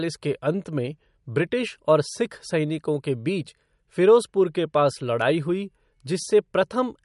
के अंत में, ब्रिटिश और सिख सैनिकों के बीच फिरोजपुर के पास लड़ाई हुई, जिससे प्रथम